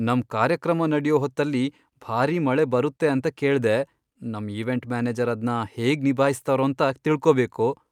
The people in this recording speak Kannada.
ನಮ್ ಕಾರ್ಯಕ್ರಮ ನಡ್ಯೋ ಹೊತ್ತಲ್ಲಿ ಭಾರಿ ಮಳೆ ಬರುತ್ತೆ ಅಂತ ಕೇಳ್ದೆ, ನಮ್ ಈವೆಂಟ್ ಮ್ಯಾನೇಜರ್ ಅದ್ನ ಹೇಗ್ ನಿಭಾಯಿಸ್ತಾರೋಂತ ತಿಳ್ಕೊಬೇಕು,